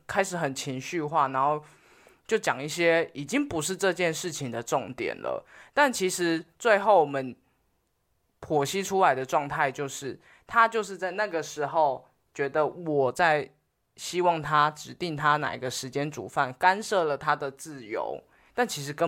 开始很情绪化，然后就讲一些已经不是这件事情的重点了。但其实最后我们剖析出来的状态就是，他就是在那个时候觉得我在。希望他指定他哪一个时间煮饭，干涉了他的自由，但其实根